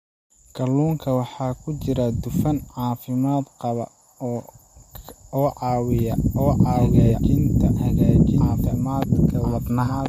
Kalluunka waxaa ku jira dufan caafimaad qaba oo caawiya hagaajinta caafimaadka wadnaha.